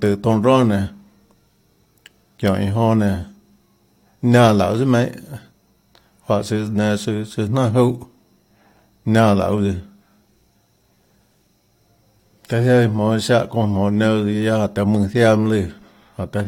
tøå toúnâ ronà nénã çiónhå iã jonã nénå niánã lauê tsùà meinhâ juáhã tsøã nenã søã søã nenã jnánhà júhã niánã lauê tsùà taã ziaã iã jmonå iã ziáhã çoã jmonå iã nenã bahâ tsøã